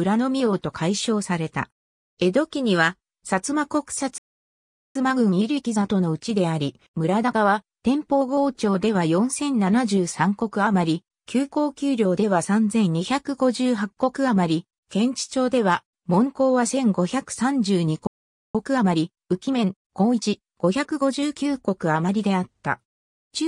浦野名と解消された。江戸期には、薩摩国薩摩郡入木里のうちであり、村高は、天保郷町では4073国余り、旧校給料では3258国余り、県知町では、門校は1532国余り、浮面、高一、559国余りであった。中